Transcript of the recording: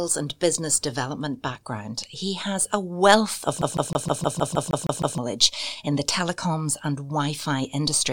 and business development background. He has a wealth of knowledge in the telecoms and Wi Fi industries,